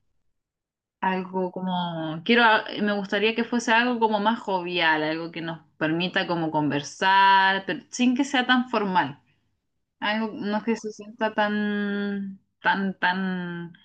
algo como, quiero, a- me gustaría que fuese algo como más jovial, algo que nos permita como conversar, pero sin que sea tan formal, algo no que se sienta tan, tan, tan